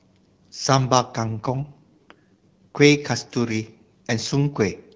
Sambal Kangkong Kuih Kasturi and soon kway